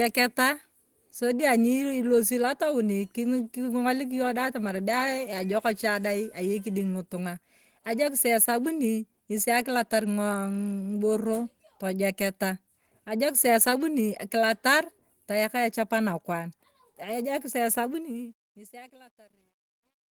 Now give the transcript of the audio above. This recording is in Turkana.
tojoketa sodi aniilosi lotaoni king’olik yong’odai atamari ajoko cha ayong dai ayei kidding ng’itung’a ajokisi esabuni ng’esi akilatar, ngiboro tojoketa ajokisi esabuni ng’esi akilatar, nyi